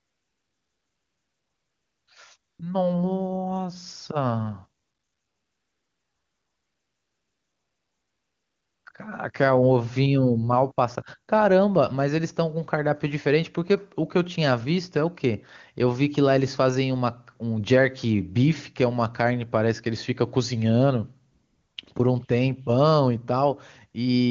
Nossa! Caraca, um ovinho mal passado. Caramba, mas eles estão com um cardápio diferente, porque o que eu tinha visto é o quê? Eu vi que lá eles fazem uma, um jerky beef, que é uma carne, parece que eles ficam cozinhando por um tempão e tal.